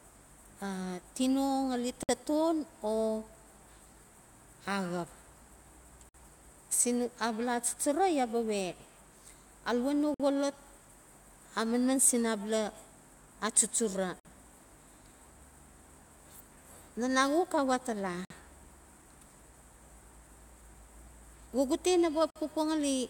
a tino ngali taton a axap? Sin abala achuchura ya ba we a lua no xolot a manman sin abala achuchura. Nan a xuk a we atala xuxute naba xap pupua ngali